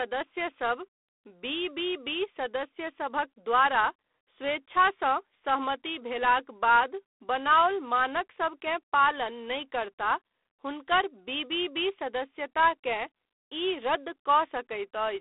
सदस्यसभ BBB. सदस्यसभक द्वारा स्वेच्छासँ सहमति भेलाक बाद बनाओल मानकसभकेँ पालन नहि करता हुनकर बी.बी.बी. सदस्यताकेँ ई रद्द कऽ सकैत